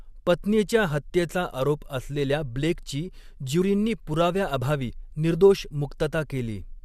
पत्नीच्या हत्येचा आरोप असलेल्या ब्लेकची, ज्युरींनी पुराव्याअभावी निर्दोष मुक्तता केली.